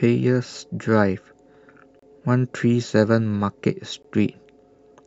Peirce Drive one three seven Market Street